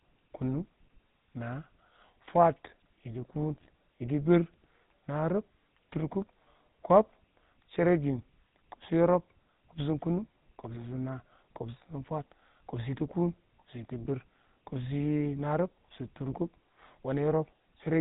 kʊnʊng iɪng na fwaad yidi kuun, yidi biir, harib, tuur kum, kib, sheri dɪɪn, ksb, shɪtɪn ysrsb ksb, sheri dɪɪn, ksb shɪtɪn yɪrɪb, ksb shitin kʊnʊng ksb shitin naa kib shitin kʊnʊng kib shitin naa kib shitin fwaad kibshiti yidi kuun ksb shɪtɪn yidi biir ksk shɪ narɪb ksb shɪtɪn tʊrkʊb wene yirub sheri